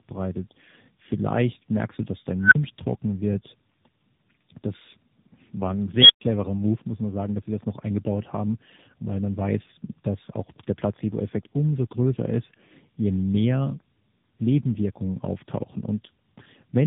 ausbreitet. Vielleicht merkst du, dass dein Mund trocken wird. Das war ein sehr cleverer Move, muss man sagen, dass sie das noch eingebaut haben, weil man weiß, dass auch der Placebo-Effekt umso größer ist, je mehr Nebenwirkungen auftauchen. Und wenn